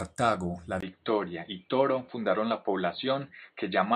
Cartago, La Victoria y Toro fundaron la población, que llamaron